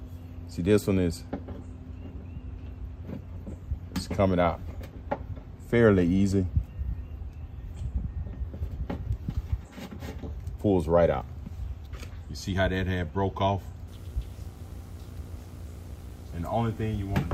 See, this one is, it's coming out fairly easy. Pulls right out. You see how that head broke off? And the only thing you want to